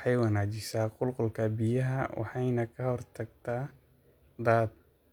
waxay wanaajisaa qulqulka biyaha waxayna ka hortagtaa daad.